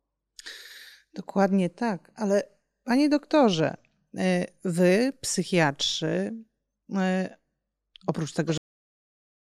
Dokładnie tak, ale panie doktorze, wy, psychiatrzy, oprócz tego, że